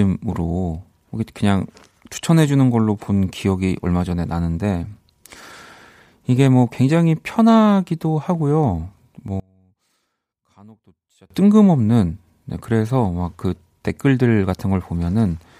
알고리즘으로 그냥 추천해 주는 걸로 본 기억이 얼마 전에 나는데 이게 뭐 굉장히 편하기도 하고요. 뭐 간혹 또 진짜 뜬금없는 네, 그래서 막 그 댓글들 같은 걸 보면은